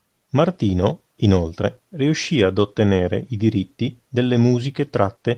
Martino, inoltre, riuscì ad ottenere i diritti delle musiche tratte